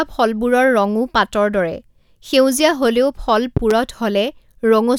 ফলবোৰৰ ৰঙো পাতৰ দৰে সেউজীয়া হ লেও ফল পূৰঠ হ লে